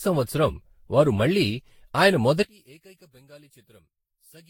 సంవత్సరం, వారు మళ్ళీ ఆయన మొదటి, ఏకైక బెంగాలీ చిత్రం